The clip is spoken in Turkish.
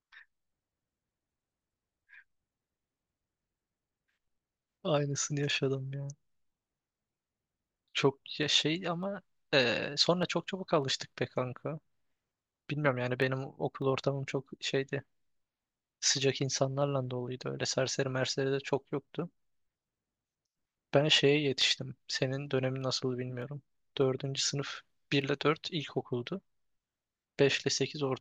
Aynısını yaşadım ya. Çok ya şey ama eee, sonra çok çabuk alıştık be kanka. Bilmiyorum yani benim okul ortamım çok şeydi. sıcak insanlarla doluydu. Öyle serseri merseri de çok yoktu. Ben şeye yetiştim. Senin dönemin nasıl bilmiyorum. Dördüncü sınıf 1 ile 4 ilkokuldu. 5 ile 8